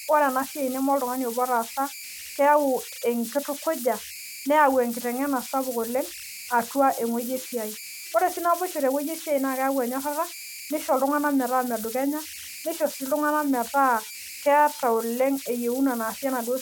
ore enasiai neme oltung'ani otaasa keyau enkitukuja neyau enkiteng'ena sapuk oleng' atua ewueji esiai. Ore sii naboisho tewuei esiai naakeyau enyorrata, neisho iltung'anak metaa medukenya, neisho sii iltung'ana metaa keata oleng' eyeuna naasie enaduo